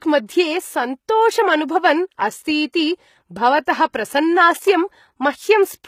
मध्ये सन्तोषम् अनुभवन् अस्ति इति भवतः प्रसन्नास्यं मह्यं